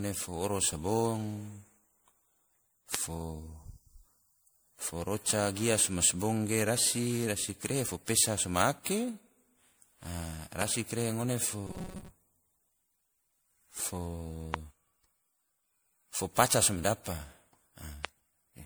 ngone fo oro sabong, fo roca gia soma sabong ge rasi, rasi karehe fo pesa soma ake, a rasi karehe ngone fo paca soma dapa